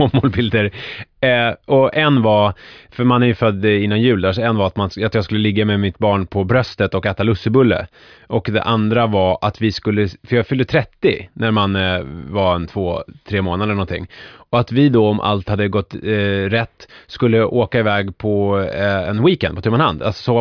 målbilder. Eh, och en var, för man är ju född innan jul där, så en var att, man, att jag skulle ligga med mitt barn på bröstet och äta lussebulle. Och det andra var att vi skulle, för jag fyllde 30 när man eh, var en två, tre månader eller någonting. Och att vi då, om allt hade gått eh, rätt, skulle åka iväg på eh, en weekend på tu hand. Alltså sova